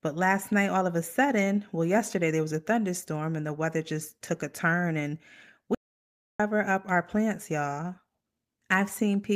But last night, all of a sudden, well, yesterday there was a thunderstorm and the weather just took a turn, and we cover up our plants, y'all. I've seen